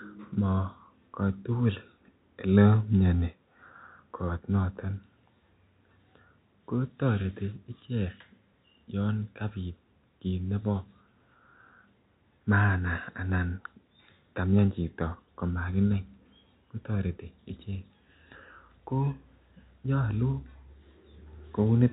mo ko tugul Ole miani ko toreti ichek olon kabit kit nebo maana olon kamian chito komakinai toreti ichek amun nyolu kouniton